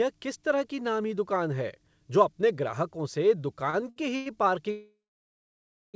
यह किस तरह की नामी दुकान है जो अपने ग्राहकों से दुकान के ही पार्किंग